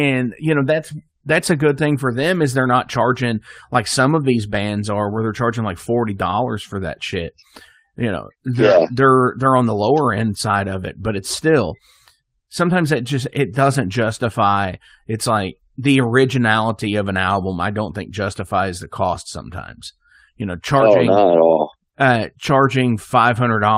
and you know that's that's a good thing for them is they're not charging like some of these bands are where they're charging like forty dollars for that shit. You know, they're, yeah. they're they're on the lower end side of it, but it's still sometimes it just it doesn't justify it's like the originality of an album i don't think justifies the cost sometimes you know oh, charging oh, not at all uh, charging $500